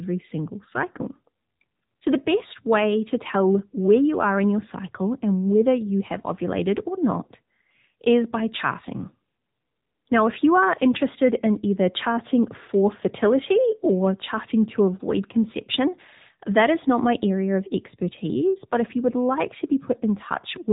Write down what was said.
every single cycle. So, the best way to tell where you are in your cycle and whether you have ovulated or not is by charting. Now, if you are interested in either charting for fertility or charting to avoid conception, that is not my area of expertise, but if you would like to be put in touch